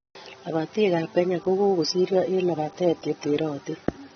Lobotii ab kenya ko kokokisiryo eng labatee che terotin.